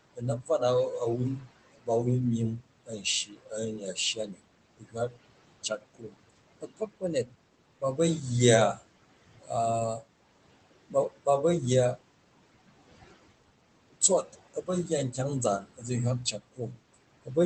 u na̱bvwa na̱ a wui, ba wui myim a̱n shyi a̱n ya shya in u̱ hyvak cat krum akpok ba̱nyet ba ba̱ yya ba ba̱ yya tsot, a̱ ba̱ yya nkyang zaan a̱zihywak cat krum, a̱ ba̱